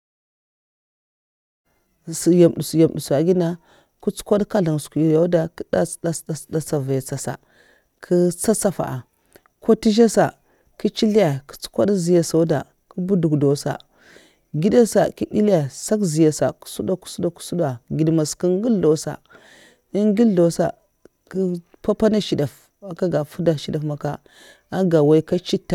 nzlèngra èh gèd na nyèm ndus èh gèd na nku stukwad nkèzlanga skwiya'n'auda nku ntsukwad nkèzlan nɗèts'vèyèts sa nkè ntsa ntsafa nkwatizhè sa nku ntsilzè a ntsukuwad nziya sa auda nku mpgukwaduada'sa ngidè sa ntsizlè a nshèk nziya sa nkè nsuduwak n auda sa nkè mpèna shdaf nkè gè n'woynka ntsita